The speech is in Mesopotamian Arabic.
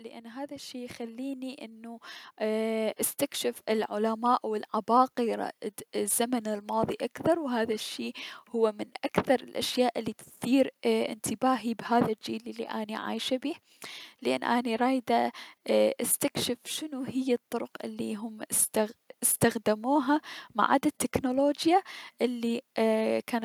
لأن هذا الشي يخليني انو اي- استكشف علماء و عباقرة الزمن اكثر و هذا الشي هو من اكثر الأشياء الي تثير انتباهي بهذا الجيل الي اني عايشة بيه لأن اني رايدة استكشف شنو هي الطرق الي هم استخ- استخدموها ما عدا التكنولوجيا الي كانت